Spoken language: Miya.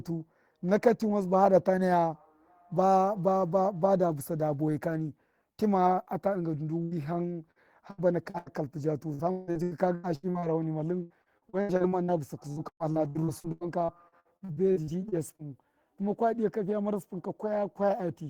tuwatu naka tinwansṫ bada busa da bawai kani tima ata dṫnga du wihan hanbana dada kahpṫ ja tuwusṫ hamba zai jika a shiyi ma garahau nima ltṫn wihan zhaltṫnma ṫna bṫsaka zu kau ma ltṫna dṫrusṫ ndṫ wanka dṫ bai dṫ bṫ dṫya sṫpṫn kuma kwa dṫya ka fiya mara sṫpṫn ka kwaya kwaya atṫ.